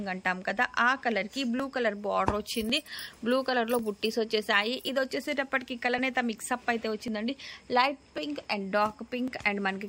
అంటాం కదా ఆ కలర్కి బ్లూ కలర్ బార్డర్ వచ్చింది బ్లూ కలర్లో బుట్టీస్ వచ్చేసాయి ఇది వచ్చేసేటప్పటికి కలనేత మిక్సప్ అయితే వచ్చిందండి light pink and dark pink and మనకి